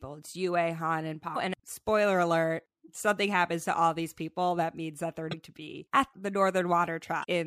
people. It's Yue, Han, and Pakku. And spoiler alert, something happens to all these people, that means that they're to be at the Northern Water Tribe in